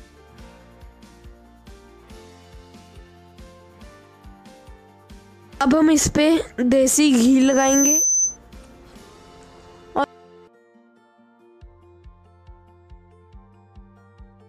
अब हम इस पर देसी घी लगाएंगे